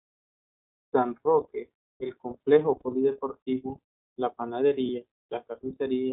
San Roque, el complejo polideportivo, la panadería, la carnicería